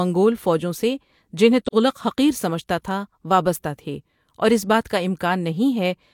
منگول فوجوں سے، جنھیں تغلق حقیر سمجھتا تھا، وابستہ تھے، اور اس بات کا امکان نہیں ہے